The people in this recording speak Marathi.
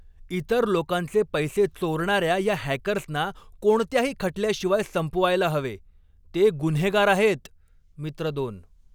इतर लोकांचे पैसे चोरणाऱ्या या हॅकर्सना कोणत्याही खटल्याशिवाय संपवायला हवे. ते गुन्हेगार आहेत. मित्र दोन